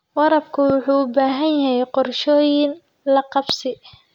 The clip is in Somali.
Waraabka wuxuu u baahan yahay qorshooyin la qabsi.